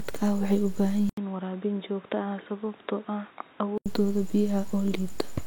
ah waxay u baahan yihiin waraabin joogto ah sababtoo ah awooddooda biyaha oo liidata.